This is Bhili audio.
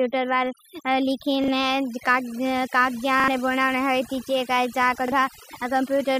कॉंप्यूटर वार लिखने कागज जे ने बनाओने होई। ती चे काई चांस कॉंप्यूटर